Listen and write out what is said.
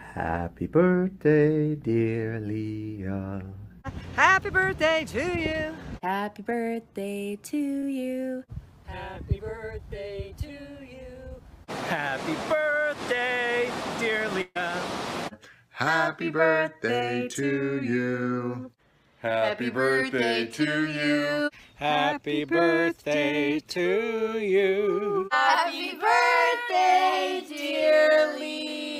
Happy birthday, dear Leah. Happy birthday to you. Happy birthday to you. Happy birthday to you. Happy birthday, dear Leah. Happy birthday to you. Happy birthday to you. Happy birthday to you. Happy birthday, dear